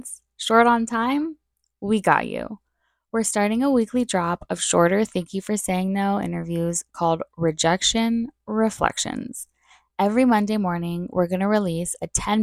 Short on time? We got you. We're starting a weekly drop of shorter Thank You for Saying No interviews called Rejection Reflections. Every Monday morning, we're going to release a 10